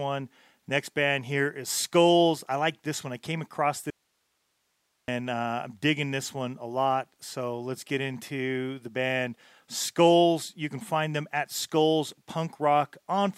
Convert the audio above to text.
one. Next band here is Skulls. I like this one. I came across this and uh, I'm digging this one a lot. So let's get into the band Skulls. You can find them at Skulls Punk Rock on